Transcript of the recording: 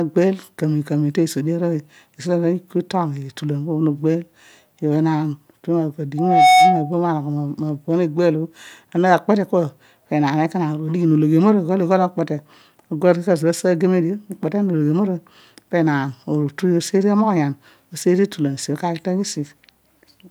mabo bho negbeel obho pe enaan ekona uru odighi podi okpete po oru kezo bho asumuageme, pe enaan oru oseeri omoghoyan oseeri etulan, esi bho tah ghi ta ghisigh.